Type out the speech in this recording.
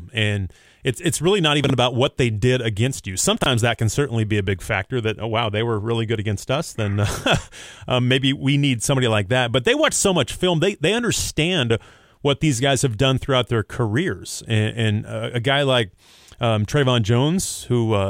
and it's it's really not even about what they did against you. Sometimes that can certainly be a big factor. That oh wow, they were really good against us. Then um, maybe we need somebody like that. But they watch so much film, they they understand what these guys have done throughout their careers. And, and uh, a guy like um, Trayvon Jones, who uh,